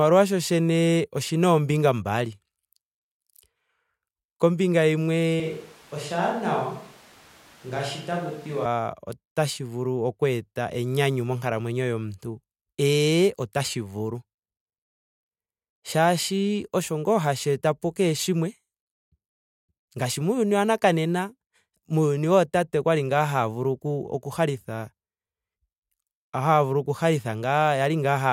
shoshene oshina oombinga mbali. Komnbinga yimwe oshaanawa ngaashi taku tiwa otashi vulu okweeeta enyanyu monkalamwenyo yomuntu. Ee otashi vulu. Shaashi osho ngaa hashi etapo kehe shimwe. ngaashi muuyuni wa nakanena. muuyuni wootate okwali ngaa haya vulu oku- oku halitha. haa vulu oku halitha ngaa kwali ngaa haya